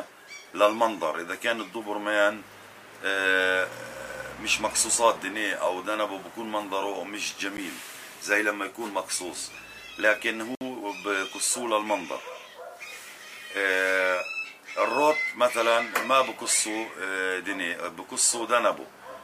للمنظر إذا كان الدوبرمان آه مش مقصوصات دنيه أو دنبو بكون منظره مش جميل زي لما يكون مقصوص لكن هو بقصوا له المنظر آه، الروت مثلا ما بقصوا آه، دني بقصوا دنبه